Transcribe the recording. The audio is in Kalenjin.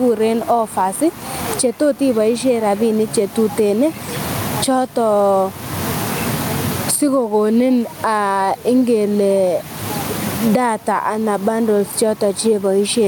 chekikuren offers chetot iboishe rapinik chetuten choto sikokonin ng'ele data ana bundles choto cheboishe